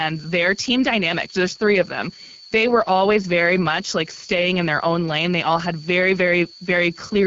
and their team dynamic. There's three of them. They were always very much like staying in their own lane. They all had very, very, very clearly